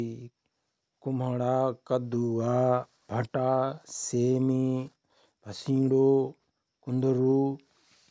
कुमणा, कदुवा, भटा, सेमी, भसिणो, कुंदरु,